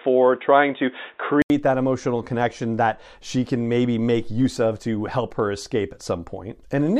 before, trying to create that emotional connection that she can maybe make use of to help her escape at some point. And